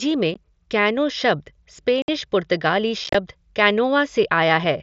में कैनो शब्द स्पेनिश पुर्तगाली शब्द कैनोआ से आया है।